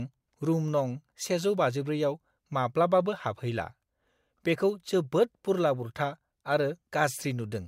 Room नं. 154 आव माब्लाबाबो हाबहैला, बेखौ जोबोद बुरला-बुरथा आरो गाज्रि नुदों।